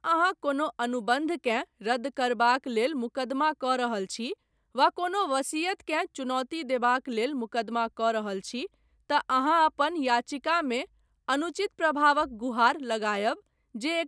अहाँ कोनो अनुबन्धकेँ रद्द करबाक लेल मुकदमा कऽ रहल छी वा कोनो वसीयतकेँ चुनौती देबाक लेल मुकदमा कऽ रहल छी तँ अहाँ अपन याचिकामे अनुचित प्रभावक गुहार लगायब, जे